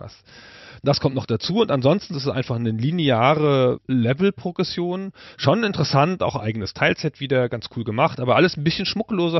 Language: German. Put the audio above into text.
was? Das kommt noch dazu und ansonsten ist es einfach eine lineare Level-Progression. Schon interessant, auch eigenes Teilset wieder, ganz cool gemacht, aber alles ein bisschen schmuckloser,